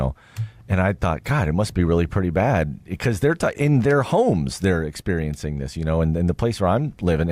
know. And I thought, God, it must be really pretty bad because they're t- in their homes, they're experiencing this, you know. And, and the place where I'm living